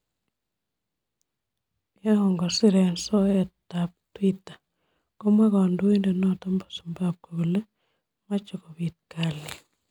ye kon kosir en soet ab twitter, komwa kondoindet nondon bo Zimbabwe kole mache kobiit kalyet